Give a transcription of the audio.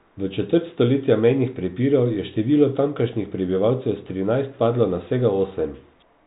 V četrt stoletja mejnih prepirov je število tamkajšnjih prebivalcev s trinajst padlo na vsega osem.